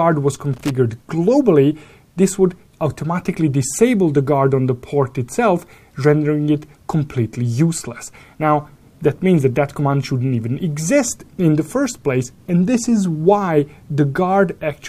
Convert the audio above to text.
guard was configured globally, this would automatically disable the guard on the port itself, rendering it completely useless. Now, that means that that command shouldn't even exist in the first place. And this is why the guard actually